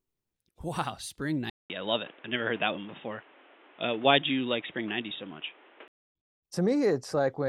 Wow, spring ninety. I love it. I never heard that one before. Uh, why'd you like spring ninety so much? to me it's like